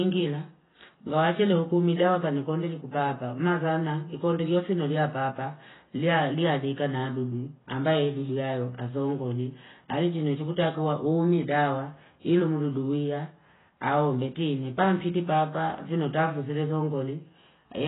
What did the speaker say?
uingila. Ngawachele ukuumidawa panikondili kupapa. Mazana, ikondili yosino liya papa. Liya adika na yadudu. Ambaye yadudu hiyo, azongoli. Arichini uchukutakuwa uumidawa. Ilumurudu hiya. Awambetini. Paampiti papa. Kino tafuzile zongoli.